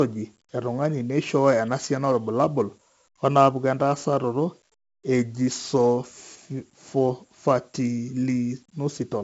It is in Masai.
etung'ani neishooyo enasiana oorbulabul onaapuku entasato eGlycosylphosphatidylinositol.